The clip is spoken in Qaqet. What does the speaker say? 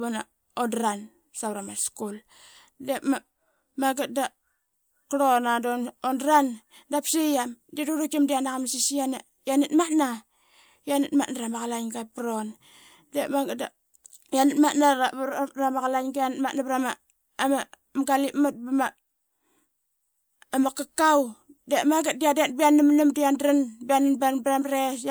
ivuna dran savat ama skul. De magat da qurluna dundran dap saqi yamde rluirluitam da yana qamas i saqi yanat matna rama qaliang ip pron. Dep magat da. yanat matna rama qalinga i yanat manta vrama galip mat. ba ma kakau de magat da yandet ba yanam nam da ya dran ba yanan ban prama res.